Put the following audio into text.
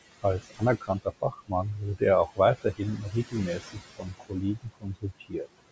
Als anerkannter Fachmann wurde er auch weiterhin regelmäßig von Kollegen konsultiert.